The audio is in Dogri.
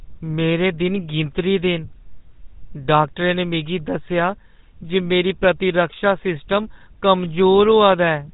मेरे दिन गिनतरी दे न। डाक्टरै ने मिगी दस्सेआ जे मेरी प्रतिरक्षा सिस्टम कमजोर होआ दा ऐ।